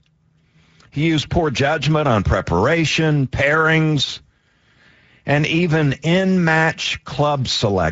He used poor judgment on preparation, pairings, and even in match club selection.